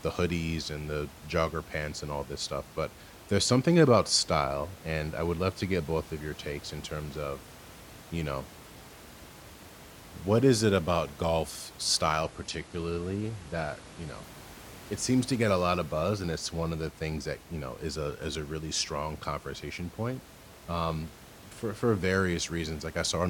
the hoodies and the jogger pants and all this stuff, but there's something about style, and I would love to get both of your takes in terms of, you know, what is it about golf style particularly that you know it seems to get a lot of buzz and it's one of the things that you know is a is a really strong conversation point um, for for various reasons like i saw an